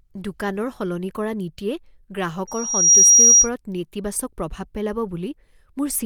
দোকানৰ সলনি কৰা নীতিয়ে গ্ৰাহকৰ সন্তুষ্টিৰ ওপৰত নেতিবাচক প্ৰভাৱ পেলাব বুলি মোৰ